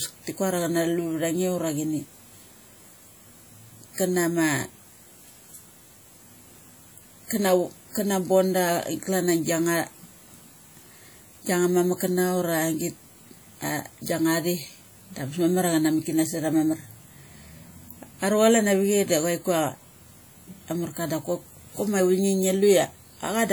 ti kuar a chana lu vtha nge ura chini kana ma kana vo kana bonda klan a giang nga giang nga mamuk kana ura da giang nge there da bes mamar ia chana mik kana sa cha mamar. Aru cha chalan avi chai da chuaika amar ka dok kok chok ma chavi nge ngia lu ia a